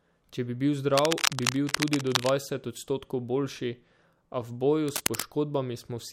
Če bi bil zdrav, bi bil tudi do dvajset odstotkov boljši, a v boju s poškodbami smo